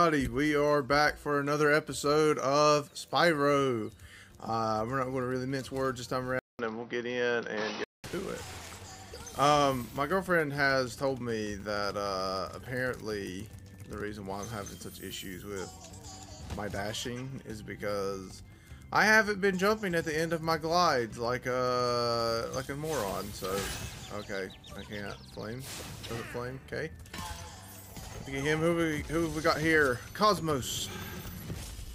We are back for another episode of Spyro. Uh, we're not going to really mince words this time around and we'll get in and get to it. Um, my girlfriend has told me that uh, apparently the reason why I'm having such issues with my dashing is because I haven't been jumping at the end of my glides like a, uh, like a moron. So, okay, I can't. Flame? Does it flame? Okay. Look at him. Who we, who have we got here? Cosmos.